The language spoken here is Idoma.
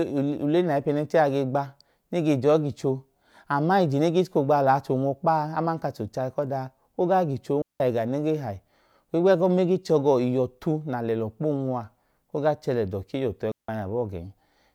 ule nẹ ayipẹ a ge gba a, e ge je ọọ gicho. Aman ije nẹ e chika oogba lẹ achẹ onwọkpa aman ka achẹ ochayi ku ọda a, o gaa gichon, hayi ẹga noo hayi. Ohigbu ẹgọma, ihọtu nẹ a lẹ lẹ ọkpa oonwu a, o gaa chẹ lẹ uwọ lẹ ẹdọ ku ihọtu ẹgọma yọ abọọ gẹn.